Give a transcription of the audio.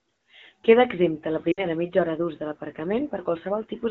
Queda exempta la primera mitja hora d'ús de l'aparcament per a qualsevol tipus